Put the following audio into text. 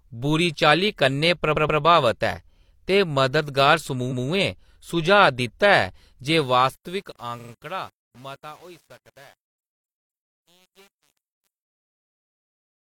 बुरी चाल्ली कन्नै प्रभावत ऐ, ते मददगार समूहें सुझाऽ दित्ता ऐ जे वास्तविक आंकड़ा मता होई सकदा ऐ की जे पीड़ितें दे अग्गें औने